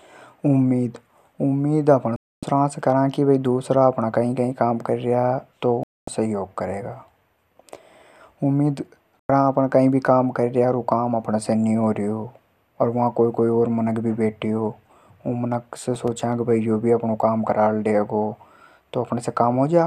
उम्मीद, उम्मीद अपण दूसरा से करा। के भई अपण कई कई काम कर्र्या। दूसरा सहयोग करेगा। उम्मीद करा अपण कई भी काम कर्र्या ऊ काम नी होर्यो। कोई आदमी सोडे़ बैठ्यो तो अपण सोचा के भई यो भी अपणो काम करा लेगो तो अपनो काम हो